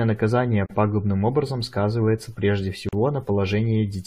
наказание пагубным образом сказывается, прежде всего, на положении детей